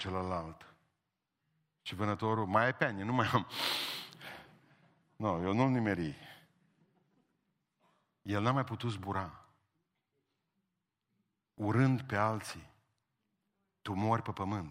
celălalt. Și vânătorul, mai e pene, nu mai am. Nu, no, eu nu-l nimeri. El n-a mai putut zbura. Urând pe alții tu mori pe pământ.